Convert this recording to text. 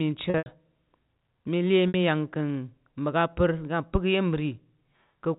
mi cher mi le mi ya ka̱n mak a perr gan pək iyen ri ka̱kul